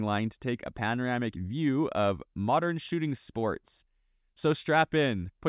line to take a panoramic view of modern shooting sports. So strap in,